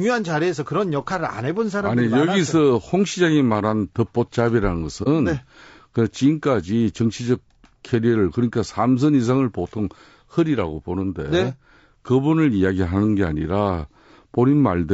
중요한 자리에서 그런 역할을 안 해본 사람들이 아니, 많았 여기서 홍 시장이 말한 덧보잡이라는 것은 네. 그 지금까지 정치적 캐리어를 그러니까 3선 이상을 보통 허리라고 보는데 네. 그분을 이야기하는 게 아니라 본인